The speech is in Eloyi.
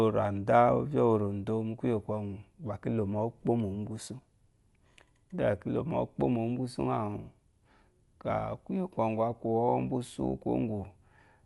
uworada ovya uworodo mu kuye kɔgu ba kile mowekpomo ubwesu de kile mowe kpomo ubuse nghawu ta kuye kɔgu aku kuye ngo owe mbuse kuwogu